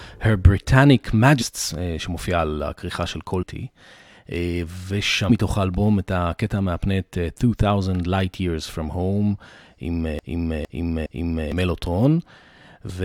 Her Britannic Majesty Requests, אה, שמופיעה על הכריכה של כל בריטי. אה, ושמענו מתוך האלבום את הקטע מהפנט 2000 אה, Light Years From Home במלוטרון.